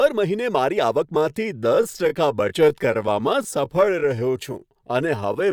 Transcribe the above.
દર મહિને મારી આવકમાંથી દસ ટકા બચત કરવામાં સફળ રહ્યો છું અને હવે